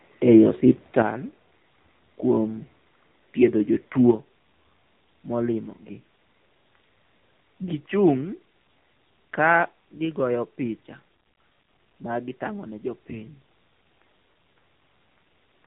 e yi osiptal kuom thiedho jo tuo molimo gi. Gichung' ka gigoyo picha magitang'o ne jopiny.